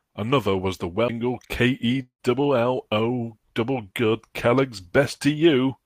Another was the jingle K E double-L, O double-good, Kellogg's best to you!